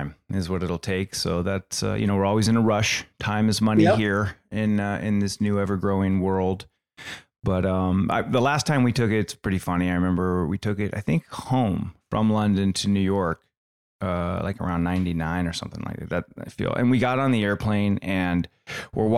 is what it'll take. So that's uh, you know we're always in a rush. Time is money yep. here in uh, in this new ever growing world. But um, I, the last time we took it, it's pretty funny. I remember we took it, I think, home from London to New York, uh, like around '99 or something like that. That I feel. And we got on the airplane and we're